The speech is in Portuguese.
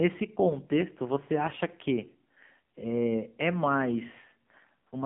Nesse contexto, você acha que é, é mais uma